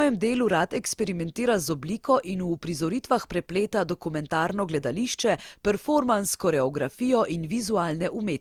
delu rad eksperimentira z obliko in v uprizoritvah prepleta dokumentarno gledališče, performans, koreografijo in vizualne